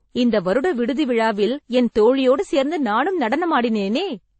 இந்த வருட விடுதி விழாவில் என் தோழியோடு சேர்ந்து நானும் நடனமாடினேனே...